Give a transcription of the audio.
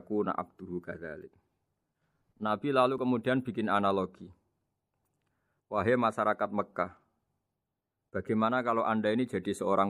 ayyakuna abduhu kadzalik. Nabi lalu kemudian bikin analogi. Wahai masyarakat Mekah, bagaimana kalau Anda ini jadi seorang